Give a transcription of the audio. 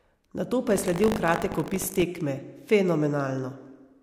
Nato pa je sledil kratek opis tekme: "Fenomenalno.